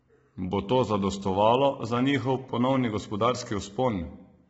Bo to zadostovalo za njihov ponovni gospodarski vzpon?